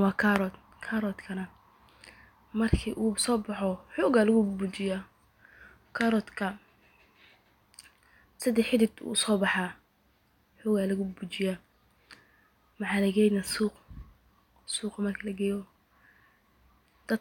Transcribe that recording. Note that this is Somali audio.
waa karoot, marka uu soo baxo xoog ayaa lagu bujiyaa, sida xidid ayuu usoo baxaa, suuq ayaa lageeya,